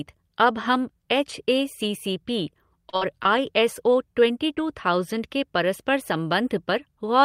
अब हम H A C C P और I S O twenty two thousand के परस्पर संबंध पर गौर